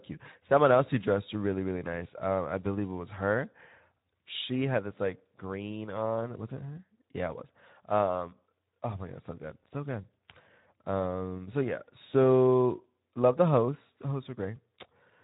cute. Someone else who dressed really, really nice. Um, I believe it was her. She had this like green on. Was it her? Yeah, it was. Um, oh my god, so good, so good. Um, so yeah, so love the hosts. The hosts were great.